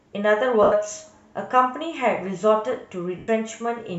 in other words a company had resorted to retrenchment in